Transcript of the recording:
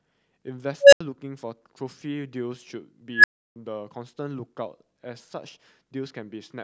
investor looking for trophy deals should be the constant lookout as such deals can be snapped